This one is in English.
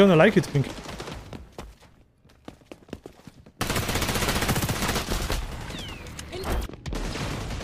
gonna like it, I think.